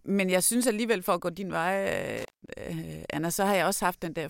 Men jeg synes alligevel, for at gå din vej, øh, Anna, så har jeg også haft den der,